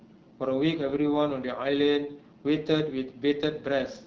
for A week everyone on the island waited with bated breath